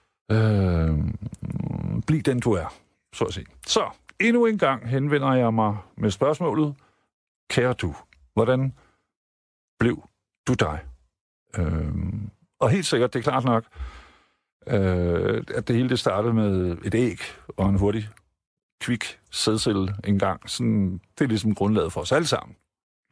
Øh, bliv den, du er så at sige. Så, endnu en gang henvender jeg mig med spørgsmålet, kære du, hvordan blev du dig? Øhm, og helt sikkert, det er klart nok, øh, at det hele det startede med et æg og en hurtig, kvik en engang. Sådan, det er ligesom grundlaget for os alle sammen.